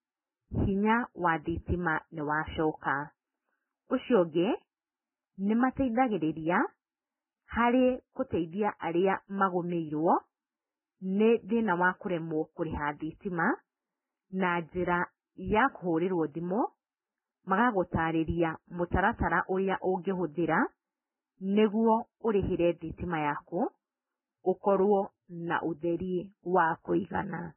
hinya wa thitima nĩwacooka. Ũcio ũngĩ, nĩmateithagĩrĩria harĩ gũteithia arĩa magũmeirwo nĩ thĩna wa kũremwo kũrĩha thitima, na njĩra ya kũhũrĩrwo thimũ magagũtarĩria mũtaratara ũrĩa ũngĩhũthĩra, nĩguo ũrĩhĩre thitima yaku ũkorwo na ũtheri wa kũigana.